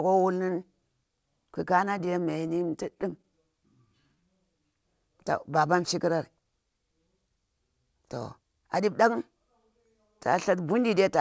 takwa ulni. kaka na diya mayani ntah dam, baba shikurari toh adi bɗakun. Bundi diya ta